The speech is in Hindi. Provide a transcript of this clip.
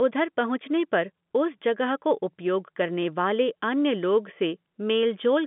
उधर पहुँचने पर उस जगह को उपयोग करने वाले अन्य लोग से मेल जोल